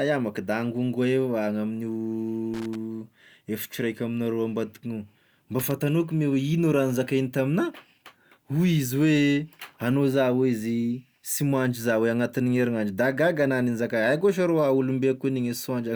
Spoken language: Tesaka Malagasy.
iaho manko da angongo eo va amin'io hefitry raiky aminareo ambadikigny ao mba fantanao koa moa hoe ino raha nozakainy tamina, hoy izy hoe anao za hoy ozy sy mandro zao hoe agnatignin'herignandro da gaga agny aho nizakany ay koa sha rô hoy aho olombe koa agnigny izy sy hoandro